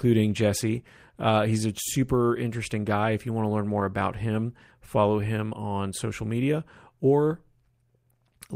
including Jesse. Uh, he's a super interesting guy. If you want to learn more about him, follow him on social media or